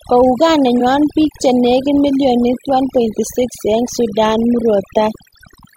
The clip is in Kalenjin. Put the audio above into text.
Kouu gaa nenywa biik che negit millionit 1.6 eng Sudan murotai